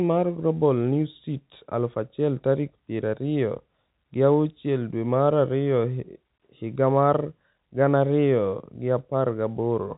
mar Global Newsbeat 1000 tarik piero ariyo gi auchiel dwe mar ariyo higa mar gana ariyo gi apar gi aboro